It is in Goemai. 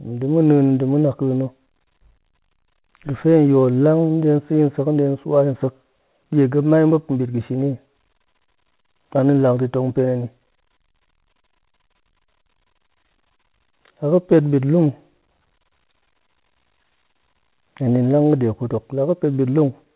ɗa̱ ma̱ nien na̱, ɗa̱ ma̱ naƙa̱i na̱ ga̱fe hen yol lang hen detong sa̱ sek swa sek de ga̱mai ma̱p bit ga̱ shini ani lang ta̱ pen heni la ga̱ pet bitlung hen din lang ga̱de kut hok la ga̱ pet bitlung